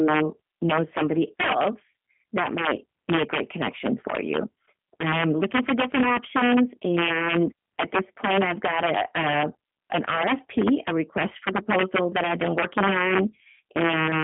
who knows somebody else that might be a great connection for you. I'm looking for different options. And at this point, I've got a, a an RFP, a request for proposal that I've been working on. And